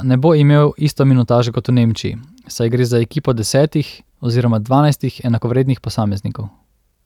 ne bo imel isto minutažo kot v Nemčiji, saj gre za ekipo desetih oziroma dvanajstih enakovrednih posameznikov.